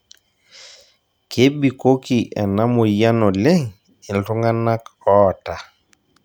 kebikoki ena moyian oleng ltunganak oota.